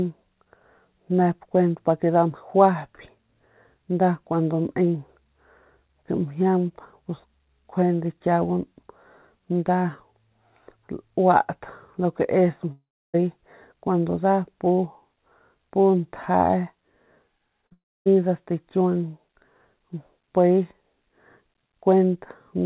nep kuent pa que nda juaip nda cuando niin kamjiep pus kjuende kiagun nda luat lo ke es cuando nda pu pu ntjee nda stikiuan mpii kuent